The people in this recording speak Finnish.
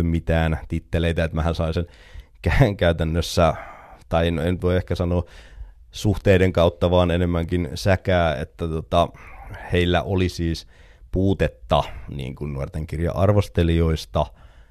mitään titteleitä, että mähän sain sen käytännössä, tai en, no, en voi ehkä sanoa suhteiden kautta, vaan enemmänkin säkää, että tota, heillä oli siis puutetta niin kuin nuorten kirja arvostelijoista,